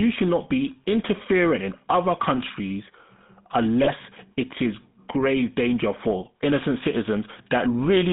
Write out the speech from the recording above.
should not be interfering in other countries' unless it is grave danger for innocent citizens that really